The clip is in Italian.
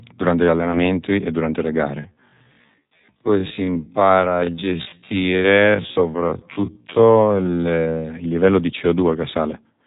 durante gli allenamenti e durante le gare. E poi si impara a gestire soprattutto il, il livello di CO2 che sale.